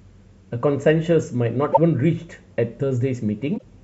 a consensus might not even reached at Thursday's meeting